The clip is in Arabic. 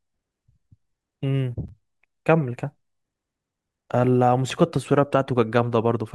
امم كمل كمل الموسيقى التصويريه بتاعته كانت جامده برضو